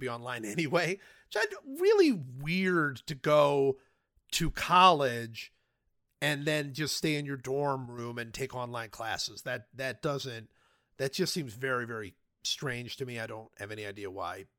be online anyway. Which really weird to go to college and then just stay in your dorm room and take online classes. That that doesn't that just seems very very strange to me. I don't have any idea why